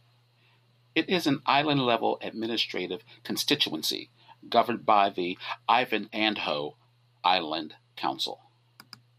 It is an island-level administrative constituency governed by the Ihavandhoo Island Council.